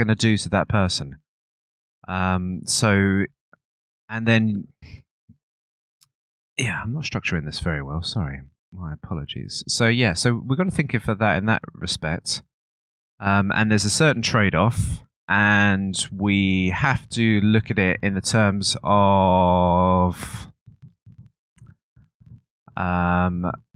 going to do to that person? Um, so, and then yeah, I'm not structuring this very well. Sorry, my apologies. So yeah, so we've got to think of that in that respect. Um, and there's a certain trade-off, and we have to look at it in the terms of um,